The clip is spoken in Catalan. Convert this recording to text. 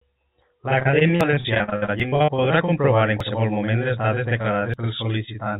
L'Acadèmia Valenciana de la Llengua podrà comprovar en qualsevol moment les dades declarades pels sol·licitants.